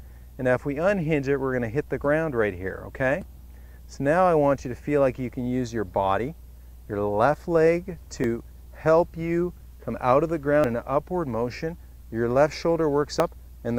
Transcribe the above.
And if we unhinge it, we're going to hit the ground right here, okay? So now I want you to feel like you can use your body, your left leg to help you come out of the ground in an upward motion. Your left shoulder works up and